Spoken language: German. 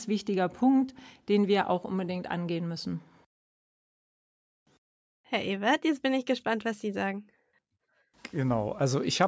wichtiger Punkt, den wir auch unbedingt angehen müssen. Herr Ebert, jetzt bin ich gespannt, was Sie sagen. Genau, also ich